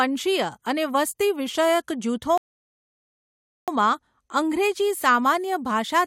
વંશીય અને વસ્તી વિષયક જૂથોમાં અંગ્રેજી સામાન્ય ભાષા